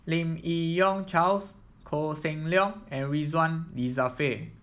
Lim Yi Yong Charles Koh Seng Leong and Ridzwan Dzafir